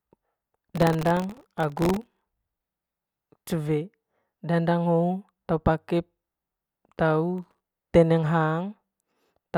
dandang agu cewe, dandaang hoo tau teneng hang